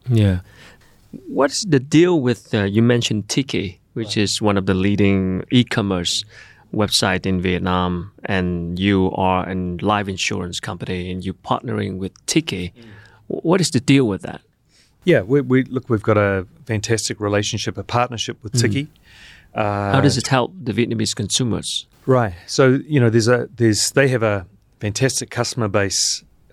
Yeah. What's the deal with uh, you mentioned Tiki? which is one of the leading e-commerce website in Vietnam, and you are a life insurance company, and you're partnering with Tiki. What is the deal with that? Yeah, we, we look. We've got a fantastic relationship, a partnership with mm. Tiki. Mm. Uh, How does it help the Vietnamese consumers? Right. So you know, there's a there's they have a fantastic customer base.